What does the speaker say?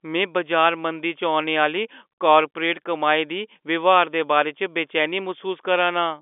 मैं बजार मंदी च औने आह्‌ली कार्पोरेट कमाई दी ब्हारा दे बारे च बेचैनी मसूस करा ना आं।